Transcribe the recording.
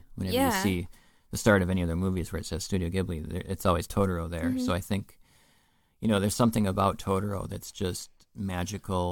Whenever yeah. you see the start of any of their movies where it says Studio Ghibli, it's always Totoro there. Mm-hmm. So I think, you know, there's something about Totoro that's just magical